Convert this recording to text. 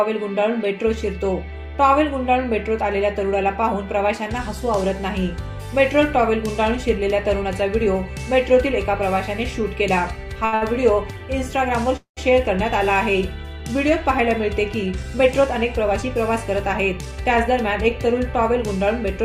towel गुंडाळून metro शिरतो towel गुंडाळून मेट्रोत आलेल्या तरुणाला पाहून प्रवाशांना हसू आवरत नाही मेट्रोत टॉवेल गुंडाळून शिरलेल्या तरुणाचा व्हिडिओ मेट्रोतील एका प्रवाशाने शूट केला हा व्हिडिओ इंस्टाग्रामवर शेअर करण्यात आला आहे व्हिडिओत पाहायला मिळते की मेट्रोत अनेक प्रवासी प्रवास करत आहेत त्याच दरम्यान एक तरुण टॉवेल गुंडाळून मेट्रोत